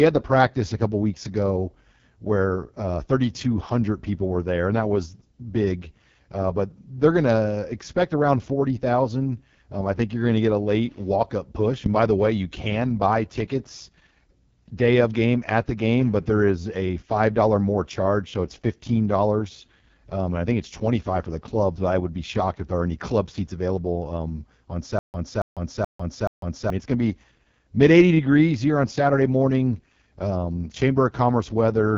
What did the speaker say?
had the practice a couple weeks ago where uh, 3,200 people were there, and that was big. Uh, but they're going to expect around 40,000. Um, I think you're going to get a late walk up push. And by the way, you can buy tickets day of game at the game, but there is a five dollar more charge, so it's fifteen dollars. Um, and I think it's 25 for the clubs, but I would be shocked if there are any club seats available um, on Saturday mean, it's going to be mid 80 degrees here on Saturday morning. Um, Chamber of Commerce weather.